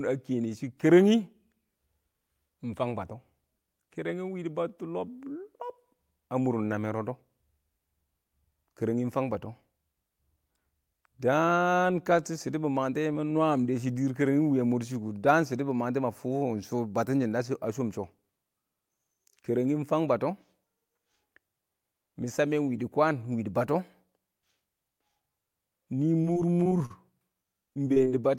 na kɛ nɪ shɪ kerrang iɪng fang batts krrngi iɪng wɪɪn dɪ battu bb. bb a murɪn namen rsdds, krrang iɪng fang batts daan kashɪ shɪdo bɪ mangtɛ mɪ nwam shɪ dʊm krrng. Ingwi a mʊr shɪ kʊ ma fofu sho daan battin shɪn dɔ a chom sho kerring ingfang batts mishame ingwi dɪ kwaan ingwi dɪ batts nɪ mʊr mue ingbeen dɪ batte